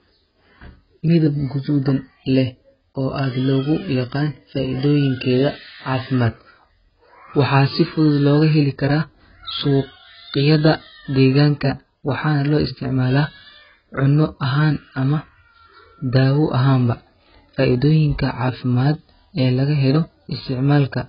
midab guduudan leh oo aad loogu yaqaan faa’iidooyinkeeda caafimaad. Waxaa si fudud looga heli karaa suuqyada deegaanka waxaana loo isticmaalaa cunno ahaan ama daawo ahaanba. Faa’iidooyinka caafimaad ee laga helo isticmaalka